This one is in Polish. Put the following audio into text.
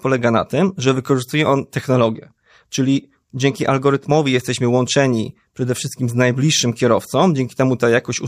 polega na tym, że wykorzystuje on technologię. Czyli dzięki algorytmowi jesteśmy łączeni przede wszystkim z najbliższym kierowcą, dzięki temu ta jakość